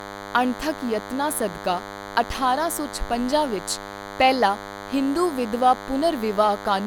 ਅਣਥੱਕ ਯਤਨਾਂ ਸਦਕਾ ਅਠਾਰਾਂ ਸੌ ਛਪੰਜਾ ਵਿਚ ਪਹਿਲਾ ਹਿੰਦੂ ਵਿਧਵਾ ਪੁਨਰ ਵਿਆਹ ਕਾਨੂੰਨ